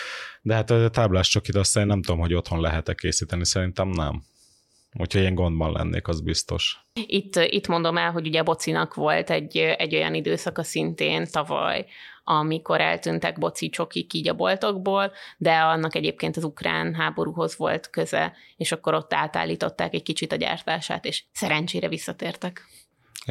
De hát a táblás csokit azt én nem tudom, hogy otthon lehet-e készíteni, szerintem nem. Úgyhogy én gondban lennék, az biztos. Itt, itt mondom el, hogy ugye Bocinak volt egy, egy olyan időszaka szintén tavaly, amikor eltűntek boci csokik így a boltokból, de annak egyébként az ukrán háborúhoz volt köze, és akkor ott átállították egy kicsit a gyártását, és szerencsére visszatértek.